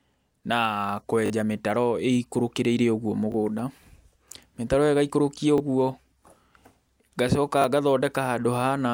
na kwenja mĩtaro ĩikũrũkĩrĩire ũguo mũgũnda, mĩtaro ĩyo ĩgaikũrũkio ũguo. Ngacoka ngathondeka handũ hahana